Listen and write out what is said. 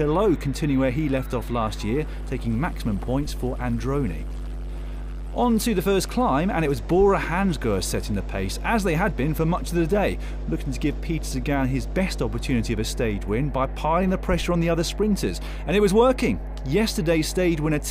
Pellaud continuing where he left off last year, taking maximum points for Androni. On to the first climb, and it was Bora Hansgrohe setting the pace, as they had been for much of the day, looking to give Peter Sagan his best opportunity of a stage win by piling the pressure on the other sprinters. And it was working. Yesterday's stage winner